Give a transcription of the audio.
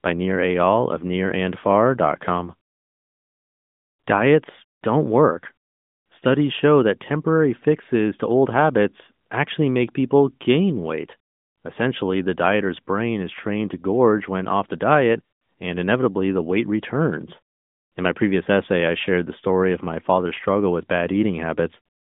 by Nir Eyal of nirandfar.com. Diets don't work. Studies show that temporary fixes to old habits actually make people gain weight. Essentially, the dieter's brain is trained to gorge when off the diet, and inevitably the weight returns. In my previous essay, I shared the story of my father's struggle with bad eating habits.